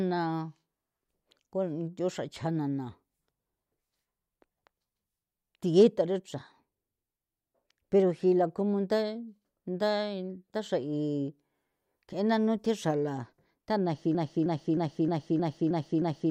na ko ncho xra chana na thiye tha richa pero ji la como ntha nthaxra k'e nanu thi xrala tha'na jila